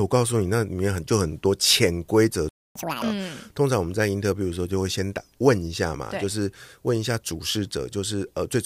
我告诉你，那里面很就很多潜规则出来了。通常我们在 Interview 的时候，就会先打问一下嘛，就是问一下主事者，就是呃最